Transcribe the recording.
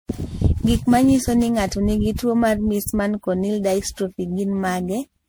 Gik manyiso ni ng'ato nigi tuwo mar Meesmann corneal dystrophy gin mage?